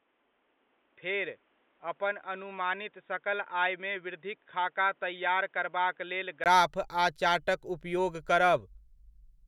फेर, अपन अनुमानित सकल आयमे वृद्धिक खाका तैआर करबाक लेल ग्राफ आ चार्टक उपयोग करब।